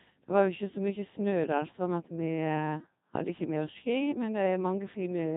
Det var jo ikke så mye snø der, sånn at vi hadde ikke med oss ski, men det er mange fine